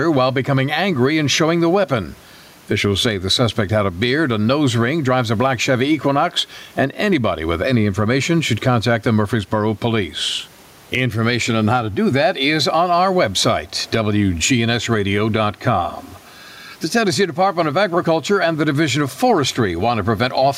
while becoming angry and showing the weapon. Officials say the suspect had a beard, a nose ring, drives a black Chevy Equinox, and anybody with any information should contact the Murfreesboro Police. Information on how to do that is on our website, WGNSradio.com. The Tennessee Department of Agriculture and the Division of Forestry want to prevent off